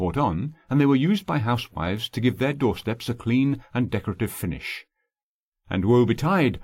caught on, and they were used by housewives to give their doorsteps a clean and decorative finish and woe betide